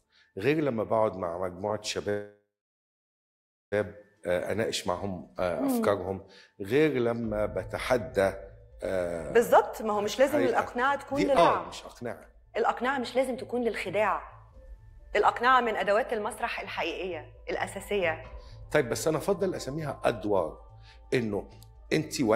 غير لما بقعد مع مجموعه شباب آه، اناقش معهم آه، افكارهم غير لما بتحدى بالظبط ما هو مش لازم الاقنعه تكون دي للخداع أدوار مش اقنعه الاقنعه مش لازم تكون للخداع الاقنعه من ادوات المسرح الحقيقيه الاساسيه طيب بس انا افضل اسميها ادوار انه انت وانا